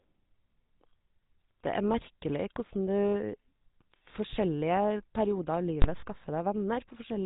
Det er merkelig kossen du forskjellige perioder av livet skaffer deg venner på forskjellige